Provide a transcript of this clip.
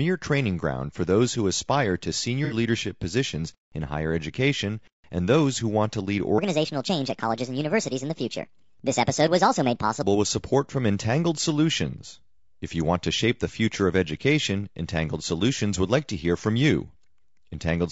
training ground for those who aspire to senior leadership positions in higher education and those who want to lead organizational change at colleges and universities in the future. This episode was also made possible with support from Entangled Solutions. If you want to shape the future of education, Entangled Solutions would like to hear from you. Entangled